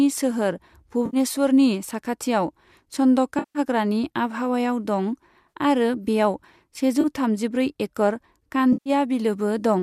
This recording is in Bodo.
सोहोर भुवनेश्वरनि साखाथियाव, चन्दका हाग्रानि आबहावायाव दं, आरो बेयाव सेजौ थामजिब्रै एकड़ कान्जिया बिलोबो दं।